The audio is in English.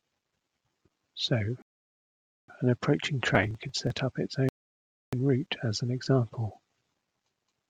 So, an approaching train could set up its own route, as an example.